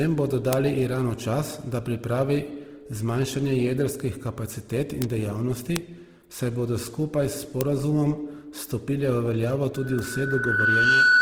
tem bodo dali Iranu čas, da pripravi zmanjšanje jedrskih kapacitet in dejavnosti, saj bodo skupaj s sporazumom stopile v veljavo tudi vse dogovorjene